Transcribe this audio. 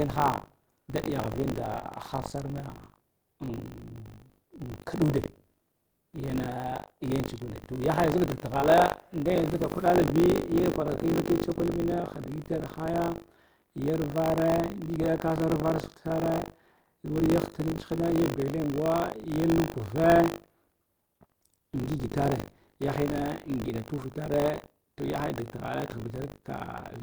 ndivenha da ɗihavin da havsar na kiɗa ude yene yen tsugune to yahaya zik dik tighale nga ina zikk uɗalabi yankwara yin ya tsakulɓina hald digitine haya ya arvare, ngig kasar are vor ba suktare wurya hitirin tsihe ga b elengwa ya lukuve an ngig tare ya hine ngiɗan kug ufatare yaha dig tagha le tinba itar ka